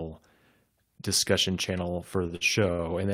discussion channel for the show. And